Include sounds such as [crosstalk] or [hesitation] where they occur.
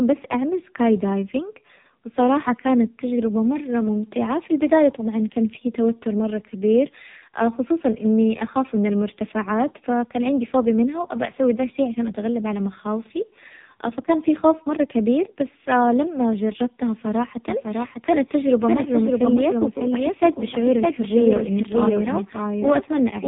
بس أعمل سكاي دايفنج، وصراحة كانت تجربة مرة ممتعة في البداية طبعاً كان في توتر مرة كبير، [hesitation] خصوصاً إني أخاف من المرتفعات فكانت عندي فوبيا منها وأبي أسوي ذا الشي عشان أتغلب على مخاوفي، فكان في خوف مرة كبير بس [hesitation] لما جربتها صراحةً كانت تجربة مرة مسلية وحسيت بشعور الحرية وإني طايرة، وأتمنى